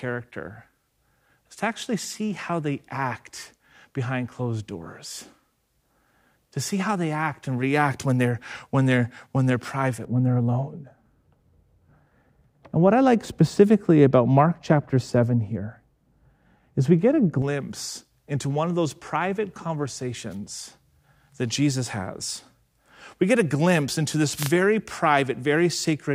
character is to actually see how they act behind closed doors. To see how they act and react when they're, when they're, when they're private, when they're alone. And what I like specifically about Mark chapter 7 here is we get a glimpse into one of those private conversations that Jesus has. We get a glimpse into this very private, very sacred